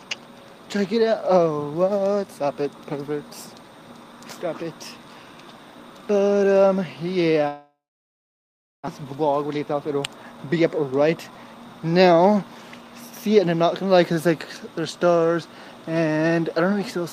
check it out. Oh, what? Stop it, perverts. Stop it. But um, yeah. this vlog when it's out. It'll be up right now. See it, and I'm not gonna lie, cause it's like there's stars. And I don't know if you see those